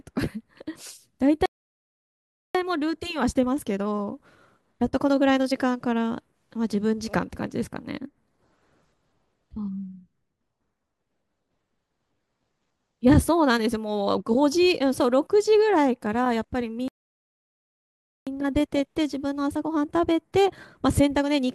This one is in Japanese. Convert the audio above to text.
とか、大体もうルーティンはしてますけど、やっとこのぐらいの時間から、まあ自分時間って感じですかね。いや、そうなんです。もう5時、うんそう、6時ぐらいから、やっぱりみんな出てって、自分の朝ごはん食べて、まあ、洗濯ね、2